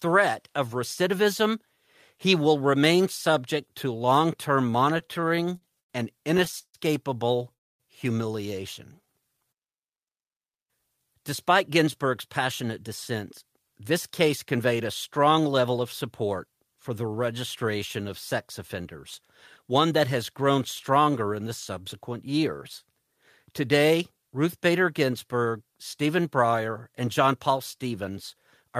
threat of recidivism, he will remain subject to long term monitoring and inescapable humiliation. Despite Ginsburg's passionate dissent, this case conveyed a strong level of support for the registration of sex offenders, one that has grown stronger in the subsequent years. Today, Ruth Bader Ginsburg, Stephen Breyer, and John Paul Stevens are